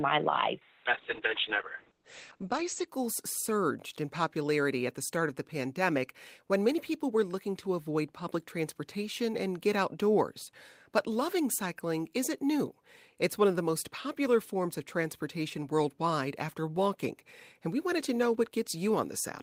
my life. Best invention ever. Bicycles surged in popularity at the start of the pandemic when many people were looking to avoid public transportation and get outdoors. But loving cycling isn't new. It's one of the most popular forms of transportation worldwide after walking, and we wanted to know what gets you on the saddle.